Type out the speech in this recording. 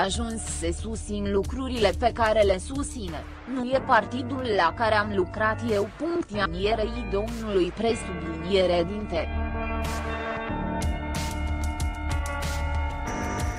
ajuns să susțin lucrurile pe care le susține, nu e partidul la care am lucrat eu. Punct i-am sublinierei domnului presubliniere te.